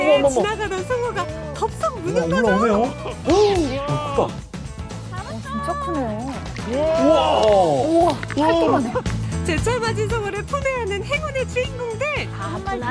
어머, 어머. 지나가던 상어가 덥석 무는 거죠. 올라오네요. 크다. 어, 진짜 크네. 우와. 예. 우와, 깔끔하네. 제철 맞은 상어를 품에 안은 행운의 주인공들. 한번